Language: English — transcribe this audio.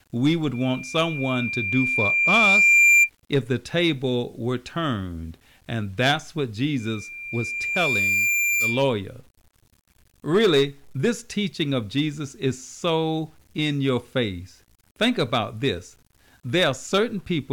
we would want someone to do for us if the table were turned. And that's what Jesus was telling the lawyer. Really, this teaching of Jesus is so in your face. Think about this. There are certain people